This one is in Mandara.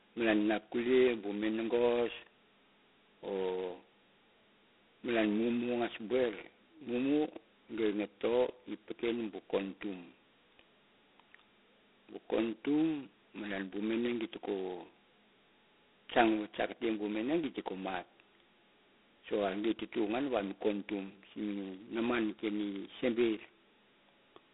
walan na kulei bu minagas malan mumu nuwas buir mumu gi tore pukun kontum bukotum malan bu mawe git tem no kang vatchgkte bu mane gettem nor mar soare git tu kontum. sim mama koni simber